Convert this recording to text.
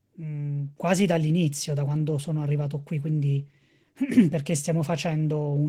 quasi dall'inizio, da quando sono arrivato qui, quindi perché stiamo facendo una,